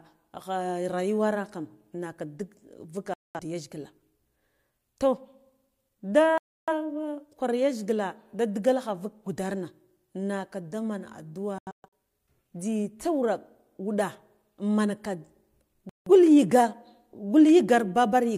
rayuwara kam naka dig buka yaggila toh da kwir yajgila da digalkha vuk gudarna naka damen addu'a jzitsa wura wuɗa menka gul yiga gul yigar babar